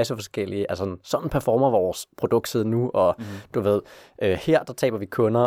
masse forskellige, altså sådan, sådan performer vores produktside nu, og mm. du ved, øh, her der taber vi kunder,